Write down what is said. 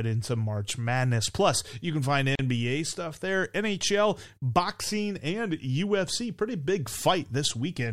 into March Madness. Plus, you can find NBA stuff there, NHL, boxing, and UFC. Pretty big fight this weekend